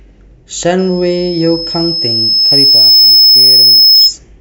Shan Rui Yao Cai Tang Curry Puff and Kuih Rengas